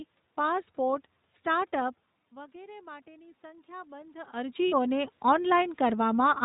passport, startup વગેરે માટેની સંખ્યાબંધ અરજીઓને ઑનલાઇન કરવામાં